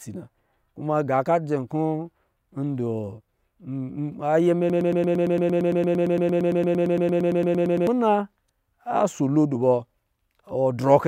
itsi na kuma gā k jɛ ayɛ mɛ mw aso lo dubɔ odrɔ kɛ